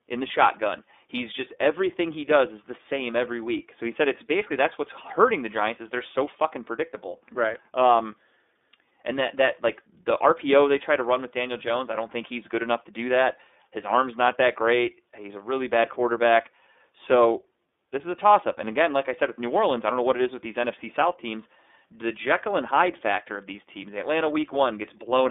in the shotgun. He's just everything he does is the same every week. So he said it's basically that's what's hurting the Giants is they're so fucking predictable. Right. Um and that that like the RPO they try to run with Daniel Jones, I don't think he's good enough to do that. His arm's not that great. He's a really bad quarterback. So this is a toss up. And again, like I said with New Orleans, I don't know what it is with these NFC South teams the Jekyll and Hyde factor of these teams. Atlanta week one gets blown